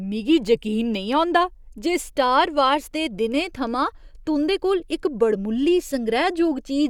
मिगी जकीन नेईं औंदा जे स्टार वार्स दे दिनें थमां तुं'दे कोल इक बड़मुल्ली संग्रैह्जोग चीज